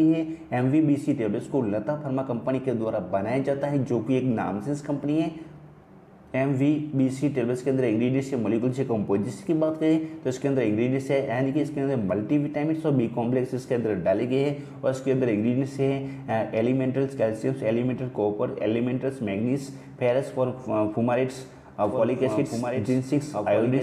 P है M V B C tablets को Lata pharma company के द्वारा बनाया जाता है जो कि एक नामसेंस कंपनी है M V B C tables के अंदर इंग्रीडियंट्स के मोलिकुल से कंपोजिट्स की बात करें तो इसके अंदर इंग्रीडियंट्स है यानी कि इसके अंदर मल्टी विटामिन और बी कॉम्प्लेक्स इसके अंदर डाले गए हैं और इसके अंदर इंग्रीडियंट्स हैं elementals calciums elemental copper elementals manganese ferrous और फुमारेट्स फॉलिक एसिड्स जिनसिक्स आयोडिस